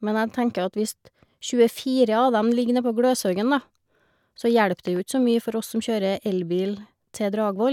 Men jeg tenker at hvis tjuefire av dem ligger nedpå Gløshaugen, da, så hjelper det jo itj så mye for oss som kjører elbil til Dragvoll.